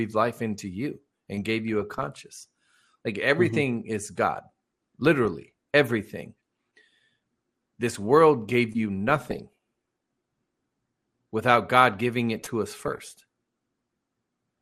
breathed life into you and gave you a conscious. Like mm-hmm. everything mm-hmm. is God. Literally everything. This world gave you nothing without God giving it to us first.